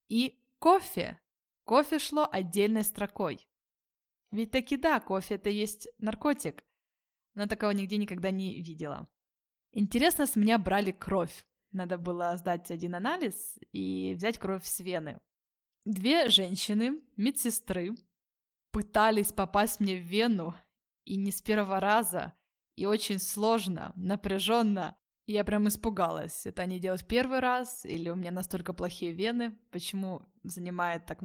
и кофе. Кофе шло отдельной строкой. Ведь таки да, кофе это есть наркотик. Но такого нигде никогда не видела. Интересно, с меня брали кровь. Надо было сдать один анализ и взять кровь с вены. Две женщины, медсестры, пытались попасть мне в вену, и не с первого раза, и очень сложно, напряженно. Я прям испугалась, это они делают первый раз, или у меня настолько плохие вены, почему занимает так